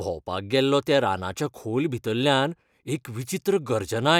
भोंवपाक गेल्लों त्या रानाच्या खोल भितरल्यान एक विचित्र गर्जना